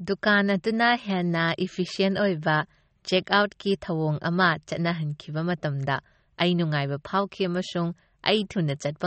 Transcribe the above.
ꯗꯨꯀꯥꯟ ꯑꯗꯨꯅ ꯍꯦꯟꯅ ꯏꯐꯤꯁꯤꯑꯦꯟꯠ ꯑꯣꯏꯕ ꯆꯦꯛꯑꯥꯎꯠꯀꯤ ꯊꯧꯑꯣꯡ ꯑꯃ ꯆꯠꯅꯍꯟꯈꯤꯕ ꯃꯇꯝꯗ ꯑꯩ ꯅꯨꯡꯉꯥꯏꯕ ꯐꯥꯎꯈꯤ, ꯑꯃꯁꯨꯡ ꯑꯩ ꯊꯨꯅ ꯆꯠꯄ